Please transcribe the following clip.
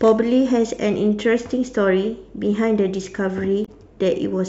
probably has an interesting story behind the discovery that it was